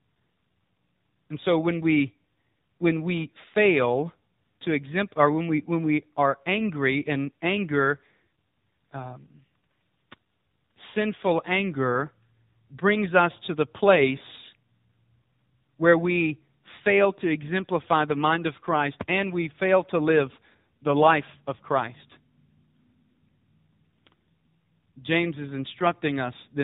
And so when we when we fail to exempt or when we when we are angry and anger um, sinful anger brings us to the place where we fail to exemplify the mind of Christ and we fail to live the life of Christ. James is instructing us